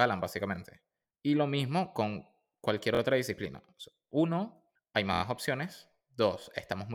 regalan, básicamente. Y lo mismo con cualquier otra disciplina. Uno, hay más opciones. Dos, estamos